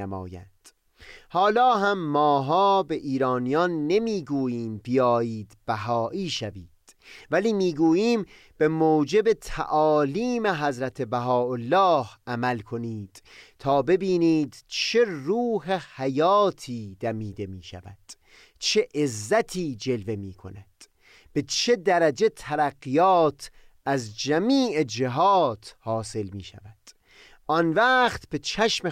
نمایند حالا هم ماها به ایرانیان نمیگوییم بیایید بهایی شوید ولی میگوییم به موجب تعالیم حضرت بهاءالله عمل کنید تا ببینید چه روح حیاتی دمیده می شود چه عزتی جلوه می کند به چه درجه ترقیات از جمیع جهات حاصل می شود آن وقت به چشم